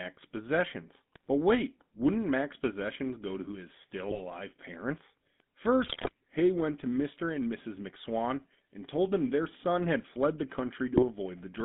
Mac's possessions. But wait, wouldn't Mac's possessions go to his still alive parents? First, Haigh went to Mr. and Mrs. McSwan and told them their son had fled the country to avoid the